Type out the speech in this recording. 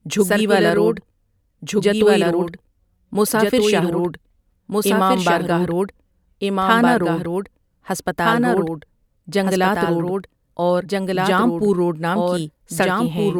circular road, Jhuggi Wala road, Jatoi road, Musafir Shah road, امام بارگاہ road, تھانہ روڈ، ہسپتال روڈ، جنگلات روڈ اور جام پور